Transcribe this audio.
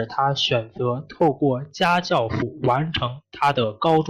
他选择透过家教服务完成他的高